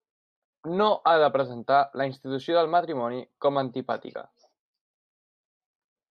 No ha de presentar la institució del matrimoni com a antipàtica.